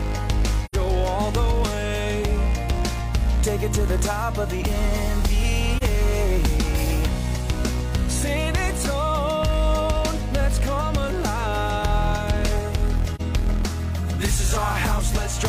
Go all the way Take it to the top of the end